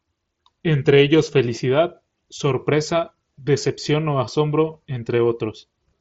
Entre ellos felicidad, sorpresa, decepción o asombro, entre otros.